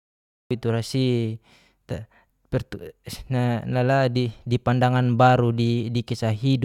turasi lala dipandangan baru di kisah